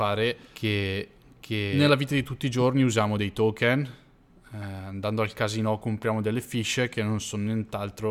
che nella vita di tutti i giorni usiamo dei token, eh, andando al casino compriamo delle fiche che non sono nient'altro